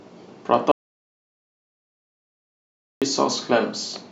Prata Sauce Clams